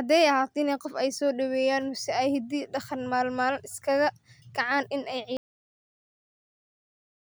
haday ahato in ay qof ay soodaweyaan mise hida iyo dhaqan malin malin iskaga kacaan in ay